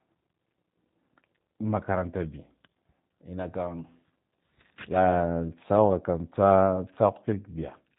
makaranta be enna kam an tsakhukan tsa tsakirk biya